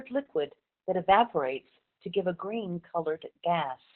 liquid that evaporates to give a green-colored gas.